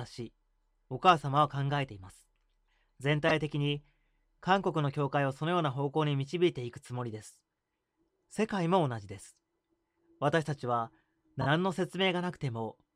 私、お母様は考えています。全体的に、韓国の教会をそのような方向に導いていくつもりです。世界も同じです。私たちは何の説明がなくても、